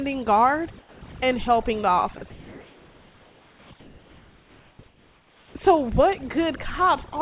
guard and helping the officer. So, what good cops